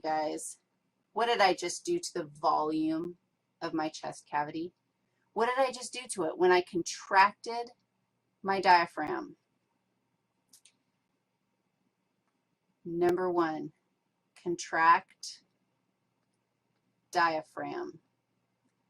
guys. What did I just do to the volume of my chest cavity? What did I just do to it when I contracted my diaphragm? Number one, contract diaphragm.